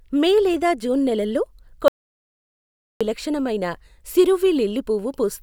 మే లేదా జూన్ నెలల్లో విలక్షణమైన శిరువి లిల్లీ పువ్వు